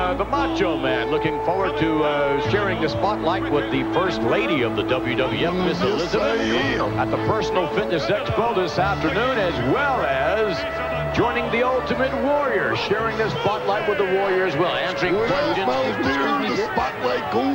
the Macho Man looking forward to uh, sharing the spotlight with the First Lady of the WWF, Miss Elizabeth, at the Personal Fitness Expo this afternoon, as well as joining the Ultimate Warrior, sharing the spotlight with the Warrior as well, answering questions. the spotlight goes